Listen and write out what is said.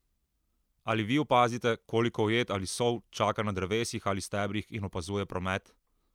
Ali vi opazite, koliko ujed ali sov čaka na drevesih ali stebrih in opazuje promet?